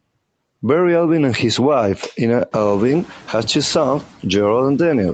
Barry Albin and his wife, Inna Albin, have two sons, Gerald and Daniel.